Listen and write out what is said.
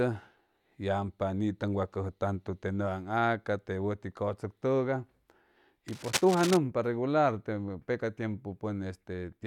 yampa nitʉnwacʉnʉjʉ tantu te nʉʉ aŋ aca te wʉti cʉtzʉc tʉgay y pʉj tujanʉmpa regular te peca tiempu pʉn este